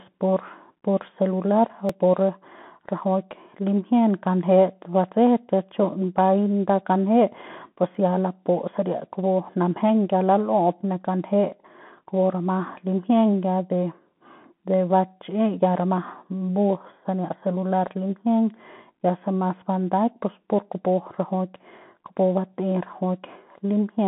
pur pur celular rapu re rajuik limjien kanjet batsjet per chu' bai nda kanje pus ya lapu saria kupu namjen ya lal'u'up pu kanje kupu rama limjien ya de de ba chi'i ya rama mbu sania celular limjien ya se mas bandaik pus pur kupu rajuik kupu batei rajuik limjien